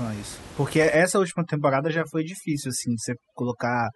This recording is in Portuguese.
a isso. Porque essa última temporada já foi difícil, assim, você colocar